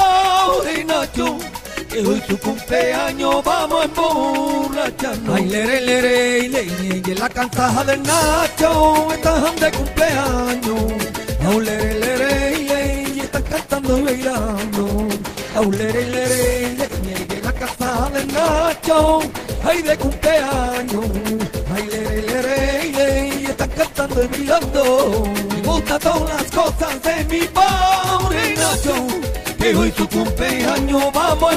pobre Nacho. Que hoy tu cumpleaños vamos a emborracharnos. Ay, lere, lere, lere, y en la cantaja de Nacho están de cumpleaños. Ay, lere, lere, lere, y están cantando y bailando. Ay, lere, lere, lere, y en la casa de Nacho ay de cumpleaños, ay le le le están cantando y bailando. Me gustan todas las cosas de mi pobre Nacho, que hoy su cumpleaños vamos a